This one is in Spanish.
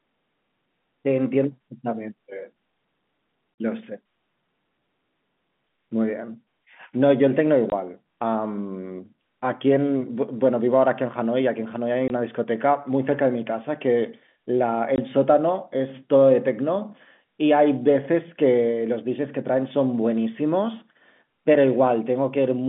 Te entiendo perfectamente, lo sé, muy bien. No, yo el tecno igual. Am, aquí en, bu- bueno, vivo ahora aquí en Hanoi, y aquí en Hanoi hay una discoteca muy cerca de mi casa que la, el sótano es todo de tecno y hay veces que los DJs que traen son buenísimos, pero igual tengo que ir